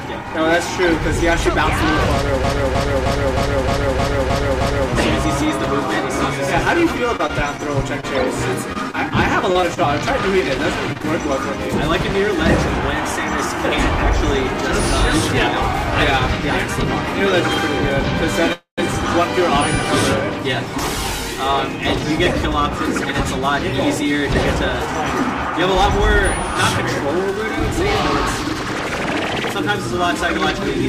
Yeah. No, that's true because he actually bounced a little farther As soon as he sees the movement, he sees yeah, How do you feel about that throw check chase? I, I have a lot of shot. I've tried doing it. It doesn't work well for me. I like a near ledge when Samus can't actually just uh, yeah. Yeah, yeah. yeah. Near ledge is pretty good because then it's what you're on cover. Yeah um, and you get kill options, and it's a lot easier to get to. You have a lot more not control over it, I would say, but sometimes it's a lot psychologically